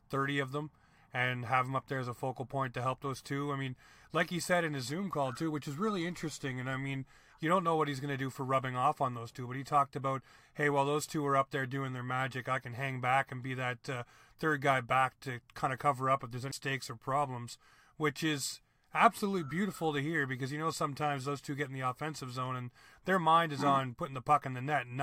30 of them, and have him up there as a focal point to help those two. I mean, like he said in his Zoom call, too, which is really interesting. And I mean, you don't know what he's going to do for rubbing off on those two, but he talked about, hey, while those two are up there doing their magic, I can hang back and be that uh, third guy back to kind of cover up if there's any mistakes or problems, which is absolutely beautiful to hear because you know sometimes those two get in the offensive zone and their mind is mm. on putting the puck in the net,